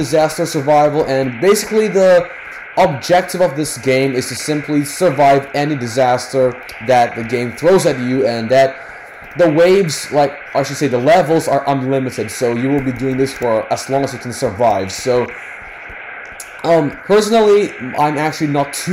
disaster survival, and basically the objective of this game is to simply survive any disaster that the game throws at you, and that the waves, like I should say, the levels are unlimited, so you will be doing this for as long as you can survive. So um, personally, I'm actually not too